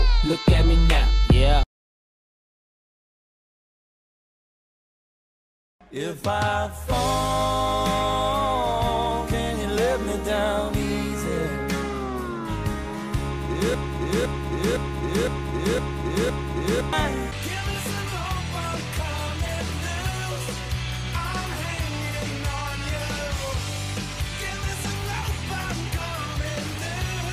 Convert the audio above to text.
If I fall, can you let me down easy? If